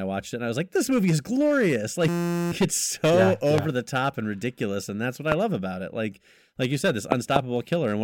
I watched it and I was like, this movie is glorious. Like it's so yeah, over yeah. the top and ridiculous. And that's what I love about it. Like, like you said, this unstoppable killer. And what